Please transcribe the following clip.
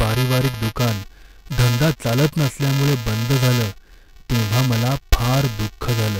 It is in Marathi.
पारिवारिक दुकान धंदा चालत नसल्यामुळे बंद झालं तेव्हा मला फार दुःख झालं.